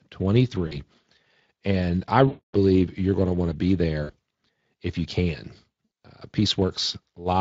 2023. And I believe you're going to want to be there if you can. Uh, Peaceworks